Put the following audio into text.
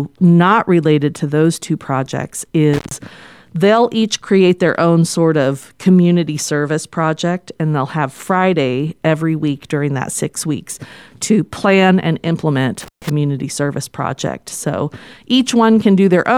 not related to those two projects, is They'll each create their own sort of community service project, and they'll have Friday every week during that six weeks to plan and implement community service project. So each one can do their